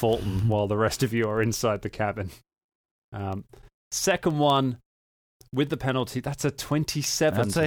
Fulton while the rest of you are inside the cabin. Um, second one with the penalty, that's a 27. That's a